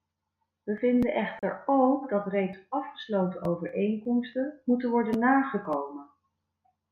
We vinden echter ook dat reeds afgesloten overeenkomsten moeten worden nagekomen.